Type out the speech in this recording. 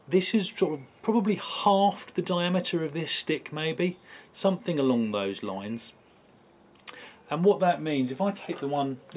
this is sort of probably half the diameter of this stick maybe, something along those lines. And what that means, if I take the one,